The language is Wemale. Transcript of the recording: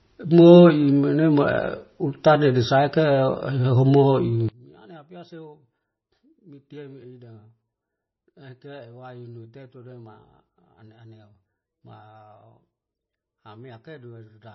Moimenema utade desaike ehomo'i meana apeaseo mitiemi ida ehekee wai nuetetu dema ane anea ma ameake duwe dodane.